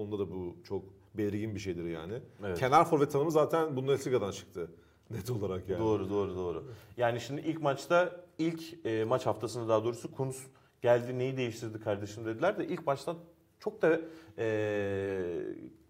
da bu çok belirgin bir şeydir yani. Evet. Kenar forvet tanımı zaten bunun Bundesliga'dan çıktı. Net olarak yani. Doğru doğru doğru. Yani şimdi ilk maçta ilk e, maç haftasında daha doğrusu Kunz geldi neyi değiştirdi kardeşim dediler de ilk maçta çok da e,